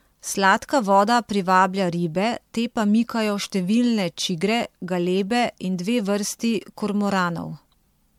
Sladka voda privablja ribe, te pa mikajo številne čigre, galebe in dve vrsti kormoranov.